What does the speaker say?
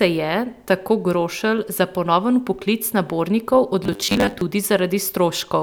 je, tako Grošelj, za ponoven vpoklic nabornikov odločila tudi zaradi stroškov.